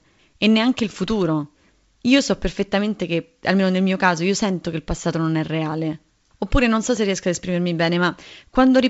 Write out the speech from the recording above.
e neanche il futuro. Io so perfettamente che, almeno nel mio caso, io sento che il passato non è reale. Oppure non so se riesco ad esprimermi bene, ma quando